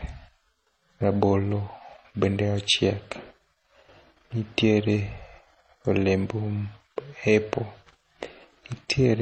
Rabolo bende ochiek ntiere olemb apple. Ntiere